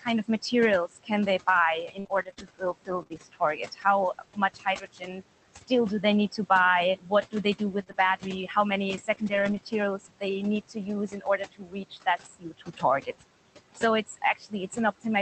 kind of materials can they buy in order to fulfill this target how much hydrogen steel do they need to buy what do they do with the battery how many secondary materials they need to use in order to reach that co2 target so it's actually it's an optimization